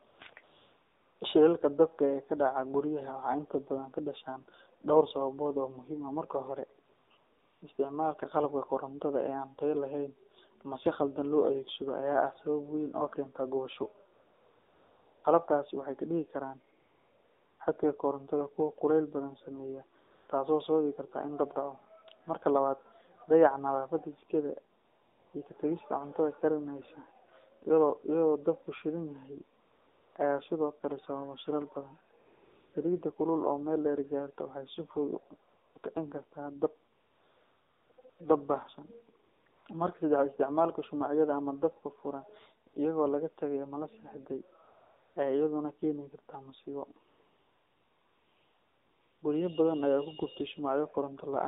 Shilalka dabka ee ka dhaca guryaha waxay inta badan ka dhashaan dhowr sababood oo muhiim ah. Marka hore, isticmaalka qalabka korontada ee aan tayo lahayn ama si khaldan loo adeegsado ayaa ah sabab weyn oo keenta gubasho. Qalabkaasi waxay ka dhigi karaan xadhkaha korontada kuwo kulayl badan sameeya taasoo sababi karta in dab kaco. Marka labaad, dayaca nadaafadda jikada iyo ka tagista cuntada karinaysa iyadoo dabku shidan yahay ayaa sidoo kale sababa shilal badan. Saliidda kulul oo meel dheer gaarta waxay si fudud u kicin kartaa dab baahsan. Marka saddexaad, isticmaalka shumacyada ama dabka furan iyadoo laga tagay ama la seexday ayaa iyaduna keeni karta masiibo. Gurya badan ayaa ku gubtay shumacyo koronto la’aan